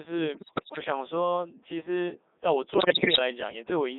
是我想说，其实在我做音乐来讲，也对我影